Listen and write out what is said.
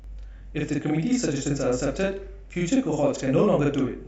if the committee's suggestions are accepted future cohorts can no longer do IT